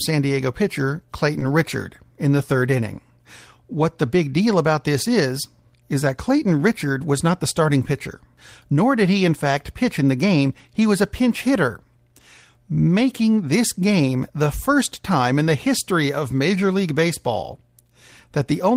San Diego pitcher Clayton Richard in the third inning. What the big deal about this is, is that Clayton Richard was not the starting pitcher, nor did he, in fact, pitch in the game. He was a pinch hitter, making this game the first time in the history of Major League Baseball that the only